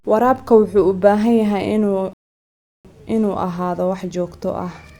Waraabka wuxuu u baahan yahay inuu ahaado mid joogto ah.